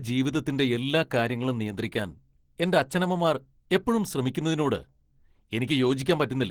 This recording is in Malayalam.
ജീവിതത്തിന്റെ എല്ലാ കാര്യങ്ങളും നിയന്ത്രിക്കാൻ എന്റെ അച്ഛനമ്മമാർ എപ്പഴും ശ്രമിക്കുന്നതിനോട് എനിക്ക് യോജിക്കാൻ പറ്റുന്നില്ല.